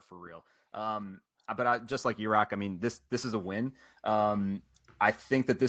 for real. Um, uh, but I, just like Erock, I mean this this is a win. Um, I think that this